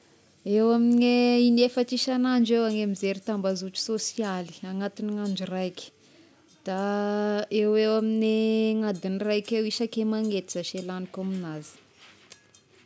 Eo amin'gne in'efatra isan'andro eo iaho ne mijery tambazotry sôsialy agnatin'ny andro raiky da eo eo amin'ny andin'gny raika isaky magnety zashy lagniko amignazy.